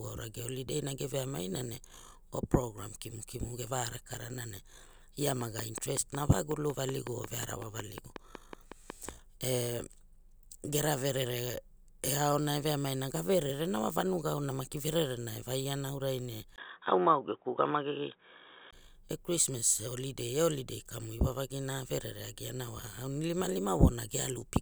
gaura ge holiday na ge veamaina ne wa program kimukimu geva rakarana ne ia ma ga interest na wa gulu valigu or vearawa valigu eh gera vere e aona e veaniai na ga verere wa vanuga aona maki verere e vaiana aurai ne au maa geku ugamagi eh krismas holiday eh holiday kamu iwavagina averere agiana wa aunilimalima vona ge alu